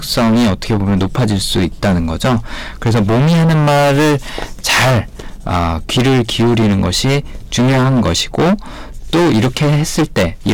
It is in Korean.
탄력성이 어떻게 보면 높아질 수 있다는 거죠. 그래서 몸이 하는 말을 잘 아, 귀를 기울이는 것이 중요한 것이고 또 이렇게 했을 때